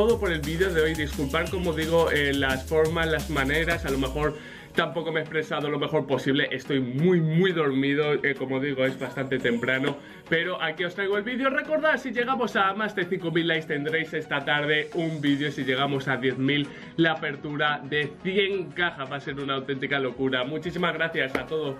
todo por el vídeo de hoy. Disculpar, como digo, las formas, las maneras, a lo mejor Tampoco me he expresado lo mejor posible, estoy muy muy dormido, eh, como digo es bastante temprano Pero aquí os traigo el vídeo, recordad si llegamos a más de 5.000 likes tendréis esta tarde un vídeo Si llegamos a 10.000 la apertura de 100 cajas va a ser una auténtica locura Muchísimas gracias a todos